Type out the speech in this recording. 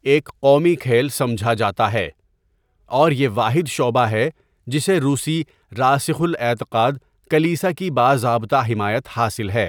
ایک قومی کھیل سمجھا جاتا ہے اور یہ واحد شعبہ ہے جسے روسی راسخ الاعتقاد کلیسا کی باضابطہ حمایت حاصل ہے۔